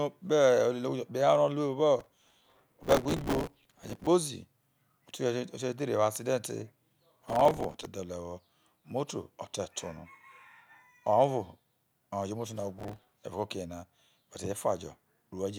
no lele owho jo kpo eha oro lu evao obo egiri igbo no a je kpozi o te jo edhere wo asiderite oyo vo ote dhe luo ewo imoto ote to no oyo vo ojo imoto na wu evao oki ye na but efa jo a rue je